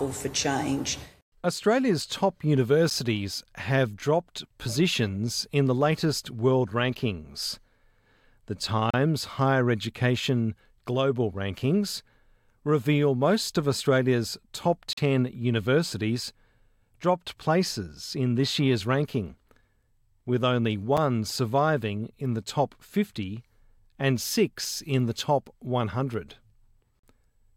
for change. Australia's top universities have dropped positions in the latest world rankings. The Times Higher Education Global Rankings reveal most of Australia's top 10 universities dropped places in this year's ranking, with only one surviving in the top 50 and six in the top 100.